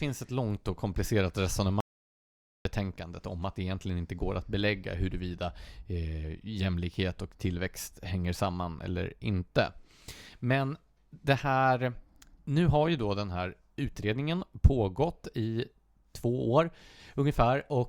finns ett långt och komplicerat resonemang betänkandet om att det egentligen inte går att belägga huruvida eh, jämlikhet och tillväxt hänger samman eller inte. Men det här, nu har ju då den här utredningen pågått i två år ungefär